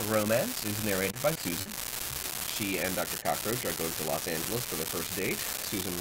Romance, is narrated by Susan. She and Dr. Cockroach are going to Los Angeles for their first date. Susan